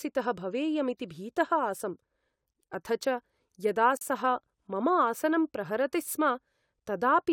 भवेयमिति भीतः आसम्, अथ च यदा सः मम आसनं प्रहरति स्म तदापि